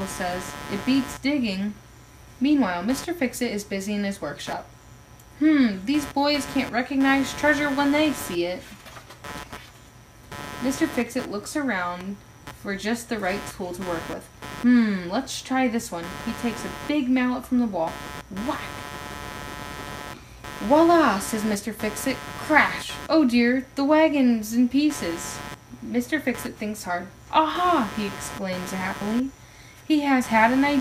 says, it beats digging. Meanwhile, Mr. Fixit is busy in his workshop. Hmm, these boys can't recognize treasure when they see it. Mr. Fixit looks around for just the right tool to work with. Hmm, let's try this one. He takes a big mallet from the wall. Whack! Voila, says Mr. Fixit. Crash! Oh dear, the wagon's in pieces. Mr. Fixit thinks hard. Aha! he exclaims happily. He has had an